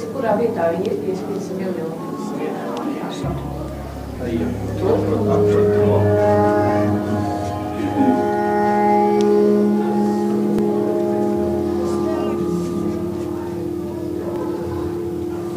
sicura aveta, a venit pe expediția mea. Așa. Ah, tu? Ah, certo.